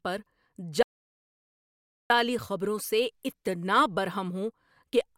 پر جعلی خبروں سے اتنا برہم ہوں کہ